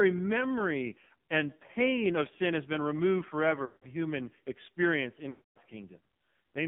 memory and pain of sin has been removed forever human experience in kingdom.